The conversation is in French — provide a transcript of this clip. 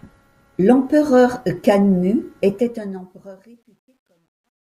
L'empereur Kanmu était un empereur réputé comme